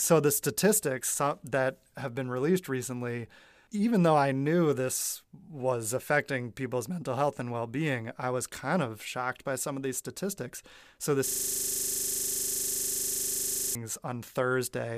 so the statistics that have been released recently, even though I knew this was affecting people's mental health and well-being, I was kind of shocked by some of these statistics. So the findings on Thursday,